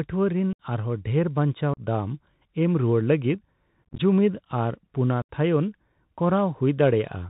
ᱯᱟᱹᱴᱷᱣᱟᱹ ᱨᱤᱱ ᱟᱨᱦᱚᱹ ᱰᱷᱮᱨ ᱵᱟᱱᱪᱟᱣ ᱫᱟᱢ ᱮᱢ ᱨᱩᱭᱟᱹᱲ ᱞᱟᱹᱜᱤᱫ ᱡᱩᱢᱤᱫ ᱟᱨ ᱯᱩᱱᱚᱛᱷᱟᱭᱚᱱ ᱠᱚᱨᱟᱣ ᱦᱩᱭ ᱫᱟᱲᱮᱭᱟᱜᱼᱟ